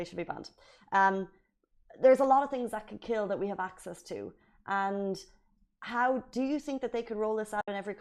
should be banned. Um, there's a lot of things that can kill that we have access to, and how do you think that they could roll this out in every